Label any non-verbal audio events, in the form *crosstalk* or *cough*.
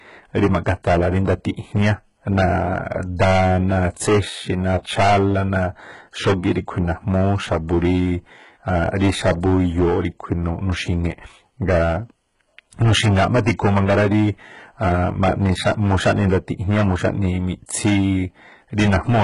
rí ma̱ꞌgata̱a̱la rí ndatiꞌjñá náa̱ daan, náa̱ tséxi̱, náa̱ chálá náa̱ xógíꞌ ríꞌkhui̱ najmúú x̱a̱bu̱ rí xábú iyooꞌ ríꞌkhui̱ nixi̱ŋi̱ꞌ, ngaa̱ nuxi̱ŋa̱aꞌ má tikhuun mangaa rí *hesitation* mú xáꞌni ndatiꞌjñá, mú xáꞌni miꞌtsíí rí najmúu̱